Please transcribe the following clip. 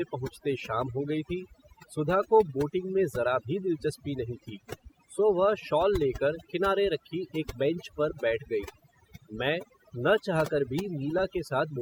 पहुँचते शाम हो गई थी, सुधा को, बोटिंग में ज़रा भी दिलचस्पी नहीं थी, सो वह, शॉल लेकर, किनारे रखी एक बैन्च पर बैठ गई, मैं, न चाह कर भी, नीला के साथ,